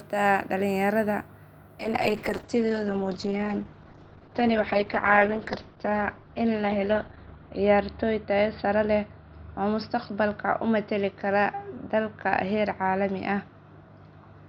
kartaa dhalinyarada in ay kartidooda muujiyaan. Tani waxay ka caawin kartaa in la helo ciyaartoy tayo sare leh oo mustaqbalka u matali kara dalka heer caalami ah.